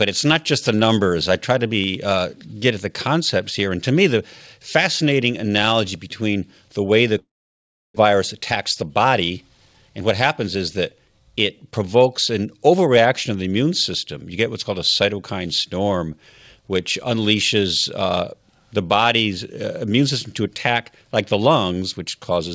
it's not just the numbers. I try to be uh, get at the concepts here, and to me, the fascinating analogy between the way the coronavirus attacks the body and what happens is that it provokes an overreaction of the immune system. You get what's called a cytokine storm, which unleashes uh, the body's uh, immune system to attack, like the lungs, which causes